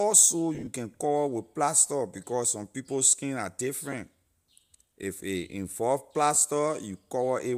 all sore you can cover with plaster because some people skin are different if a involve plaster you you cover a